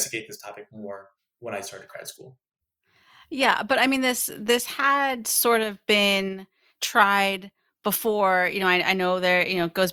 investigate this topic more when I started grad school. Yeah, but I mean this this had sort of been tried before. You know, I, I know there you know goes